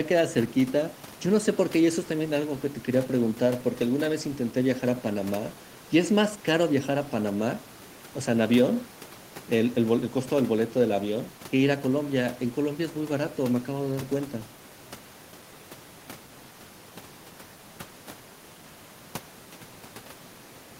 queda cerquita. Yo no sé por qué y eso es también algo que te quería preguntar porque alguna vez intenté viajar a Panamá y es más caro viajar a Panamá, o sea, en avión, el, el bol- el costo del boleto del avión, que ir a Colombia. En Colombia es muy barato, me acabo de dar cuenta.